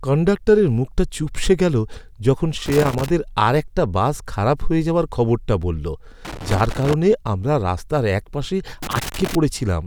কন্ডাক্টরের মুখটা চুপসে গেলো যখন সে আমাদের আরেকটা বাস খারাপ হয়ে যাওয়ার খবরটা বলল, যার কারণে আমরা রাস্তার এক পাশে আটকে পড়েছিলাম।